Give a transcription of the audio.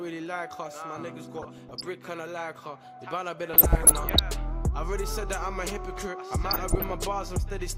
really like us. My niggas got a brick and a like her. The banner better line up. I already said that I'm a hypocrite. I'm out here with my bars, I'm steady